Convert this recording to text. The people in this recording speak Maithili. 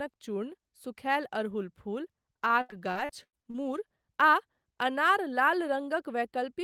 चूर्ण, सूखायल अड़हुल फूल, आक गाछ, मूर, आ अनार लाल रङ्गक वैकल्पिक